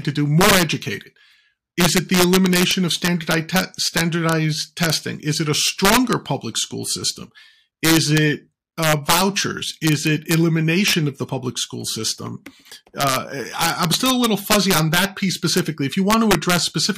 to do, more educated. Is it the elimination of standardized te- standardized testing? Is it a stronger public school system? Is it uh, vouchers? Is it elimination of the public school system? Uh, I, am still a little fuzzy on that piece specifically. If you want to address specifically,